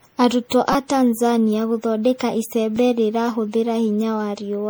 Arutwo a Tanzania gũthondeka icembe rĩra hũthira hinya wa riũũa.